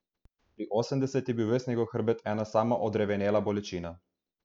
Pri osemdeset je bil ves njegov hrbet ena sama odrevenela bolečina.